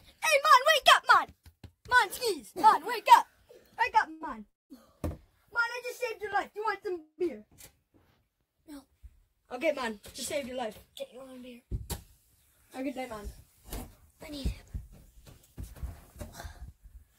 Hey, man, wake up, man! Man, skis! Man, wake up! Wake up, man! Man, I just saved your life. Do you want some beer? Okay, man. Just saved your life. Get your own beer. Have a good day, man. I need it.